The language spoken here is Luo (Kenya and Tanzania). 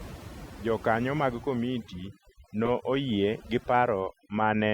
Jokanyo mag komiti no oyie gi paro ma ne